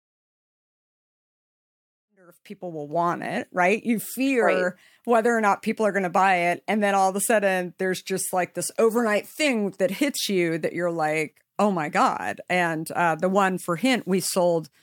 thread is you know, people wonder if people will want it, right? You fear right. whether or not people are going to buy it. And then all of a sudden, there's just like this overnight thing that hits you that you're like, oh my God. And uh, the one for Hint, we sold